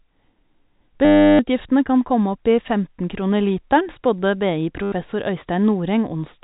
Bensinutgiftene kan komme opp i 15 kroner literen, spådde BI-professor Øystein Noreng onsdag.